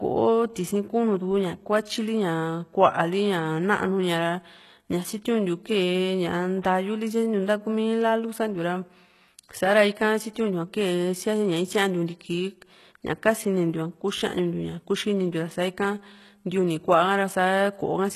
ko´o tisi ku´nu tuku kuña kuatyili ña kuaa li ña nanu ña ra ña sitiuntiu kee ña ntayuli síasintiu ntaaku mii lalu santiu ra sa´ra ika sitiuntiu´a kee ña isíantiu ntiki ña kasintiou ña kuxañuntiu ña kuxintiu ra sá ika nti uni kuáa ra sá ko´o ha